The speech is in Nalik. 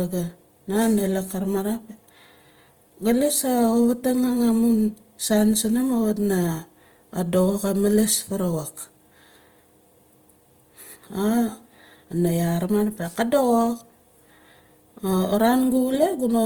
saraga ma analak ka namarat ga les ovartang amun saan sunum kawit na doxo ma araan gu wule gu